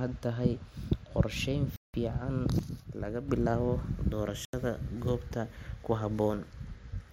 tahay qorsheyn fiican, laga bilaabo doorashada goobta ku habboon,